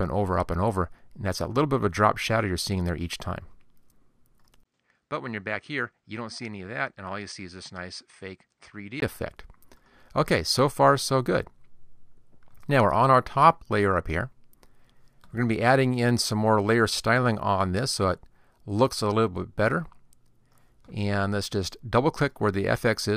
and over, up and over. And that's a little bit of a drop shadow you're seeing there each time. But when you're back here, you don't see any of that, and all you see is this nice fake 3D effect. Okay, so far so good. Now we're on our top layer up here. We're going to be adding in some more layer styling on this so it looks a little bit better. And let's just double click where the FX is